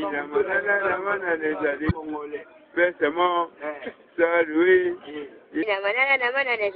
Inamanana, Namana, Desadidi, Pesamo, Salwe, namanana namanana